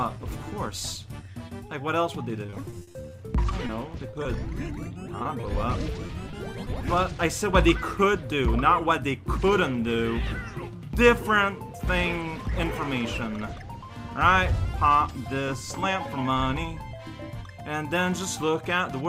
up, of course. Like, what else would they do? I know, they could not blow up. But I said what they could do, not what they couldn't do. Different thing information. Alright, pop this lamp for money. And then just look at the